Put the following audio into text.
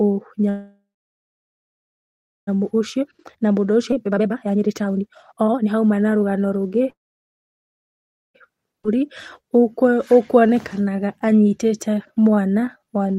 ũnyamũ ũcio, na mũndũ ũcio beba beba ya nyĩrĩ taũni, oho, nĩhauma na rũgano rũngĩ, ũũkuonekaga anyitĩte mwana, mwana